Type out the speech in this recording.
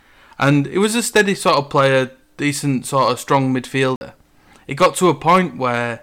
and he was a steady sort of player, decent sort of strong midfielder. It got to a point where